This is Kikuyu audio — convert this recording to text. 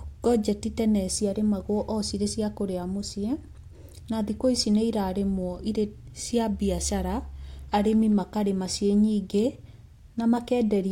ngonjeti tene ciarĩmagwo ocirĩ ciakũrĩa mũciĩ na thikũ ici nĩ irarĩmwo cirĩ cia biacara, arĩmi makarĩma ciĩnyingĩ na makenderia